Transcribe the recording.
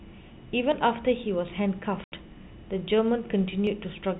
even after he was handcuffed the German continued to struggle